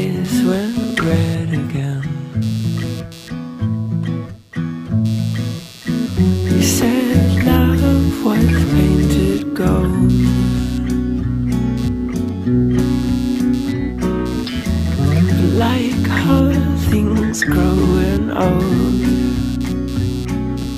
face went red again. like how things growing old.